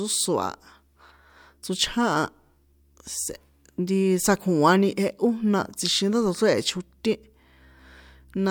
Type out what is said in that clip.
tso̱sóso a, tsochján a, si se, ntiii tsako̱ani jehó jna tsjixin ndá tsochréhe chjotín, na